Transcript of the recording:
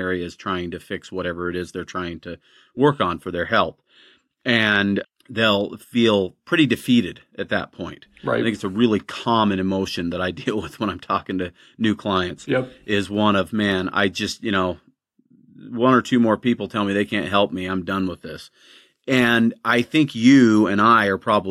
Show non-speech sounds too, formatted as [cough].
areas trying to fix whatever it is they're trying to work on for their health, and they'll feel pretty defeated at that point. Right. I think it's a really common emotion that I [laughs] deal with when I'm talking to new clients. Yep. Is one of man, I just you know one or two more people tell me they can't help me, I'm done with this. And I think you and I are probably